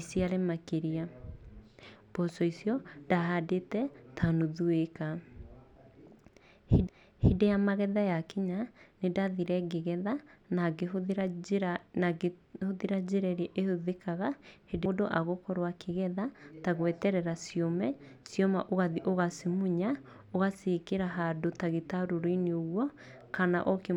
iciare makĩria. Mboco icio ndahandĩte ta nuthu ĩka. Hĩndĩ ya magetha yakinya nĩ ndathire ngĩgetha, na ngĩhũthĩra na ngĩhũthĩra njĩra ĩrĩa ĩhũthĩkaga hĩndĩ mũndũ agũkorwo akĩgetha. Ta gweterera ciũme, cioma ũgathiĩ, ũgacimunya ũgaciĩkĩra handũ ta gĩtarũrũ-inĩ ũguo kana o